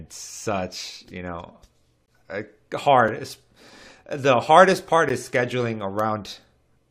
such, you know, hard. It's, the hardest part is scheduling around